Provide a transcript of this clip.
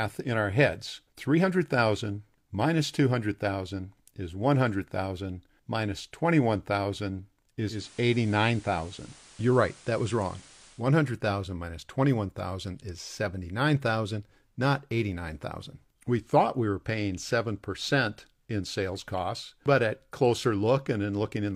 in our heads 300,000 minus 200,000 is 100,000 minus 21,000 is 89,000. You're right, that was wrong. 100,000 minus 21,000 is 79,000, not 89,000. We thought we were paying 7% in sales costs, but at closer look and in looking in